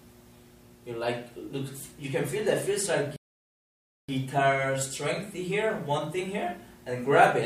you like look you can feel that feels like guitar strength here one thing here and grab